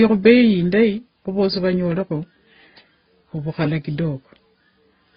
khubei indai khivosi vanyolekho ovukhala kidogo.